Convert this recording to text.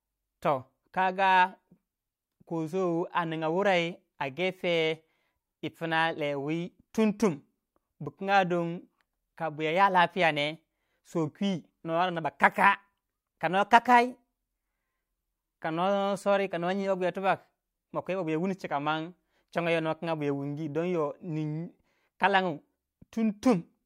Toh kaga koh souw a ninga wurei a tuntun yi puna lei whi. tum- tum bukunga don ka buya ya lafiya neh souw kwi noh ba anda noh ba kakah. kanoh kakai. kanoh souri. konoh nyi babuya tibak, ma kwei babuya wuni tubak chika chonyo youw no kinya buya wungi don yoh ni kalangu tum tum